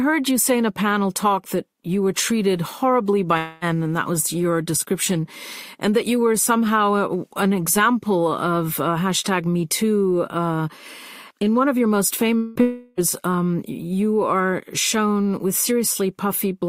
heard you say in a panel talk that you were treated horribly by men, and that was your description, and that you were somehow a, uh, an example of uh, hashtag Me Too. Uh, in one of your most famous pictures, um, you are shown with seriously puffy